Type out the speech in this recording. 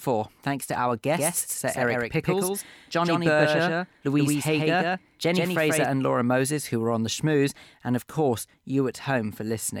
for. Thanks to our guests, Sir Eric Pickles, Jonni Berger, Louise Hager, Jenny Fraser and Laura Moses, who were on the schmooze, and of course, you at home for listening.